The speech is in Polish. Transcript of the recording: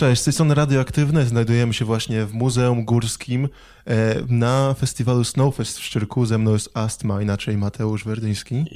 Cześć, z tej strony Radioaktywne. Znajdujemy się właśnie w Muzeum Górskim e, na festiwalu Snowfest w Szczyrku. Ze mną jest Astma, inaczej Mateusz Werdyński.